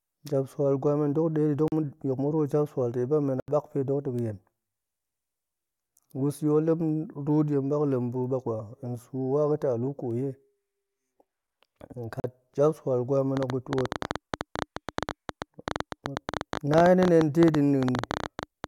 japsual ngwa men dok dedi dok ma̱ yok ma̱ ruwo japsual teba men bakpe dok tega̱yen wus yol dem bak lembu bakwa hen su waga̱ ta lu koye hen kat japsual ngwa menok ga̱ tiot ma̱p na hen detong dei